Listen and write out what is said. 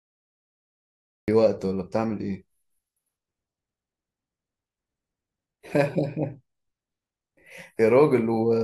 وقت ولا بتعمل ايه يا راجل